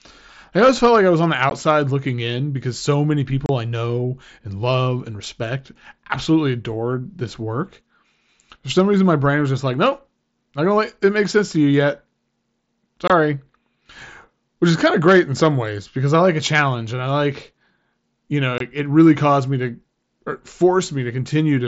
I always felt like I was on the outside looking in because so many people I know and love and respect absolutely adored this work. For some reason, my brain was just like, nope, gonna let It makes sense to you yet. Sorry, which is kind of great in some ways because I like a challenge and I like, you know, it really caused me to or forced me to continue